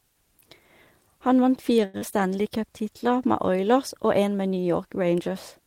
Han vant fire Stanley Cup-titler med Oilers, og en med New York Rangers.